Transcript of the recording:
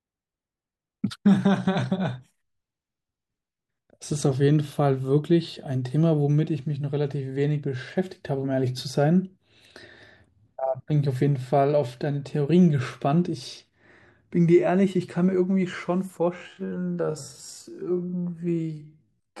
Es ist auf jeden Fall wirklich ein Thema, womit ich mich noch relativ wenig beschäftigt habe, um ehrlich zu sein. Da bin ich auf jeden Fall auf deine Theorien gespannt. Ich bin dir ehrlich, ich kann mir irgendwie schon vorstellen, dass es irgendwie